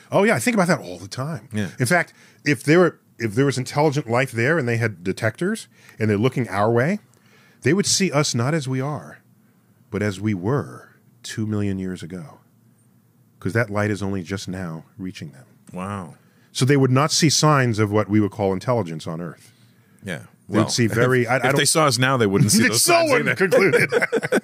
Oh yeah, I think about that all the time. Yeah. In fact, if there were if there was intelligent life there and they had detectors and they're looking our way, they would see us not as we are, but as we were two million years ago. Because that light is only just now reaching them. Wow. So they would not see signs of what we would call intelligence on Earth. Yeah. They'd well, see very. If, I, I if they saw us now, they wouldn't see those so signs. concluded.